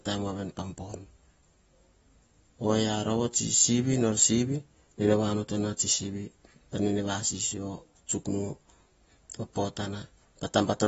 mama na wan. Ovia rova, ah sini va onotonu a sini pa taba toh